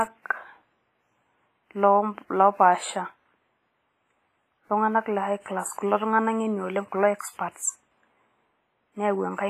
loopaasha ,iltunganak le high class kulo tunganak nge`ni oleng kulo experts neyau enkae